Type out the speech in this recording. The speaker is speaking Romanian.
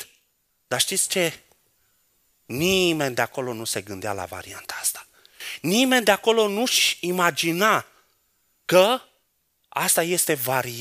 Dar știți ce? Nimeni de acolo nu se gândea la varianta asta. Nimeni de acolo nu-și imagina că asta este